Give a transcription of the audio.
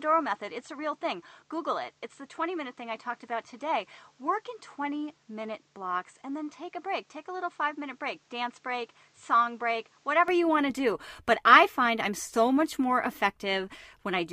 method, it's a real thing. Google it. It's the 20 minute thing I talked about today. Work in 20 minute blocks and then take a break. Take a little five minute break, dance break, song break, whatever you want to do. But I find I'm so much more effective when I do